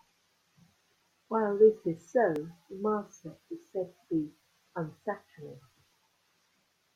While this is so the maser is said to be "unsaturated".